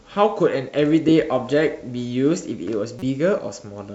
how could an everyday object be used if it was bigger or smaller